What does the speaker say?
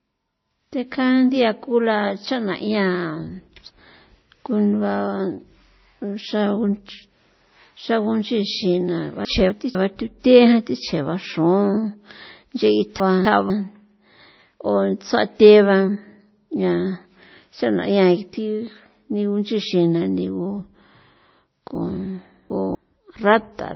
Teka nthia kula cha'na 'ian ku nua uxa ngu xra nguchixina ba thichjeba thutheja thi chjeba xrun nchegi thaba o tsua' theba yaa xana yaa thi ni gunchixina ni gu rata